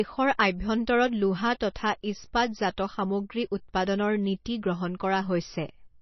দেশৰ আভ্যন্তৰত লোহা তথা ইস্পাৎজাত সামগ্ৰী উৎপাদনৰ নীতি গ্ৰহণ কৰা হৈছে।